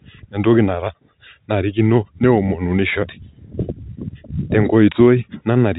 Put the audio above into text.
intokitin naayieu nishori, tenkoitoi nanarikino